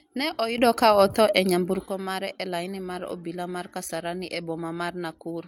ne oyudo ka otho e nyamburko mare e laini mar obila mar Kasarani e boma mar Nakuru.